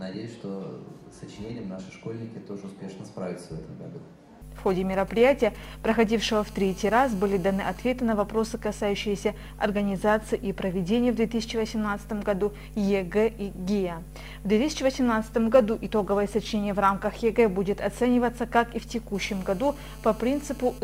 надеюсь, что с сочинением наши школьники тоже успешно справятся в этом году. В ходе мероприятия, проходившего в третий раз, были даны ответы на вопросы, касающиеся организации и проведения в 2018 году ЕГЭ и ГИА. В 2018 году итоговое сочинение в рамках ЕГЭ будет оцениваться, как и в текущем году, по принципу